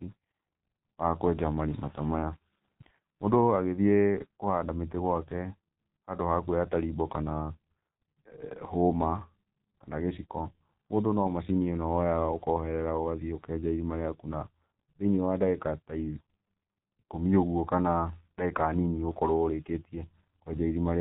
wa kũenja marĩma ta maya. Mũndũ agĩthĩe kũhanda mĩtĩ gwake handũ ha kũoya tarĩbo kana hũma kana gĩciko mũndũ nũ macini ino woyaga ũkaoherera ũgathĩe ũkenja irima rĩakũ thĩ inĩ wa ndagĩka ta ikũmĩ ogũo kana dagĩka nĩnĩ nĩ ũgokorwo ũrĩkĩtĩe kũenja ĩrĩma